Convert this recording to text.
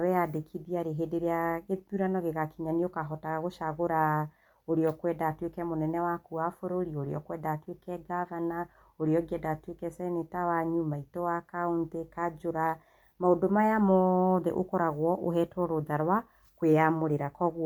weyandĩkithia-rĩ, hĩndĩ ĩrĩa gĩthurano gĩgakinya rĩ nĩ ũkahota gũcagũra ũrĩa ũkwenda atuĩke mũnene waku wa bũrũri, ũrĩa ũkwenda atwĩke gavana, ũrĩa ũngĩenda atuĩke ceneta wanyu, maitũ wa kautĩ, kanjũra. Maũndũ maya mothe ũkoragwo ũhetwo rũtha rw kwĩamũrĩra, kwoguo